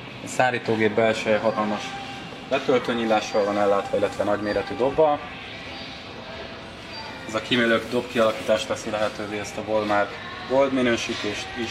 A szárítógép belseje hatalmas letöltőnyílással van ellátva, illetve nagyméretű dobbal. Ez a kimélők dob kialakítást teszi lehetővé ezt a Volmark Gold minősítést is.